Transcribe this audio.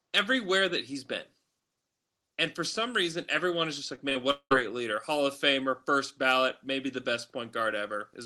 everywhere that he's been. And for some reason, everyone is just like, man, what a great leader. Hall of Famer, first ballot, maybe the best point guard ever, is